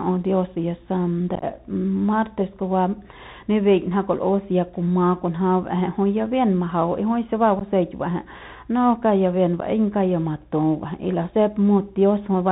ya dios ya sam ndep martes kubam nibiñ ja kul'us ya kuma kunja na'eje jui ya bien majau y jui se ba baseik ba'eje no kauk ya bien baeiñ kauk ya matuk y lasep mut dios jui ba